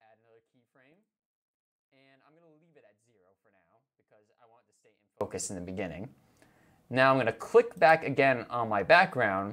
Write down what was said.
focus in the beginning. Now I'm gonna click back again on my background,